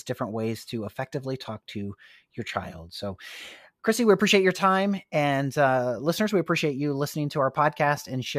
different ways to effectively talk to your child. So, Chrissy, we appreciate your time. And uh, listeners, we appreciate you listening to our podcast and